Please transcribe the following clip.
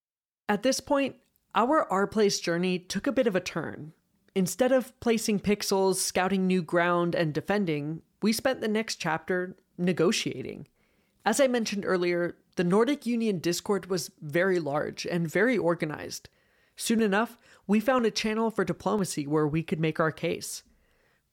At this point, our R Place journey took a bit of a turn. Instead of placing pixels, scouting new ground, and defending, we spent the next chapter negotiating. As I mentioned earlier, the Nordic Union Discord was very large and very organized. Soon enough, we found a channel for diplomacy where we could make our case.